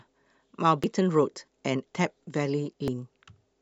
Mountbatten Road and Attap Valley Lane